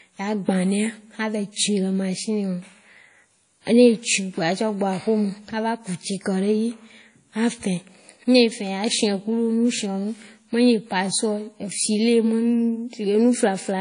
ya gbã nɛa a va yi tsui le machine me, ne etsui kpɔa a tsɔ gbɔ aƒe me a ku tsi kɔɖe edzi a fẽ, ne efẽa eshẽ kuɖo ŋushẽwu. Me nyi passeoir o. E filet me nu enu flafla